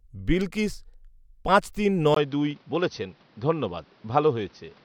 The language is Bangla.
বিলকিছ পাঁচ তিন নয় দুই বলেছেন, ধন্যবাদ, ভাল হয়েছে